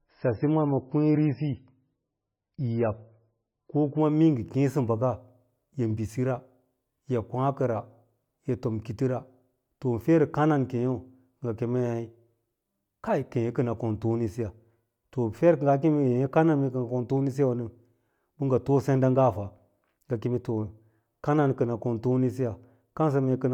sas ma kwêêresi yi yab ko kura mee ngɚ kêêresi bɚka yi bisi ra yi kwààkɚra yi fom kitora to fer kanan kêêsɚ ngɚ kemei kai kêê ko nɚ kon tonesiya fer kɚ ngaa kem kɚ ngɚ kon tonesiyawa ɗɚm pɚ ngɚ too sendabnga ta ngɚ keme to kanan kɚnɚ kon tonesiya kansɚ mee kɚnɚ